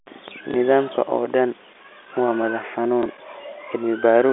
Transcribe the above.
Nidaamka oo dhan waa madax xanuun, cilmi-baaruhu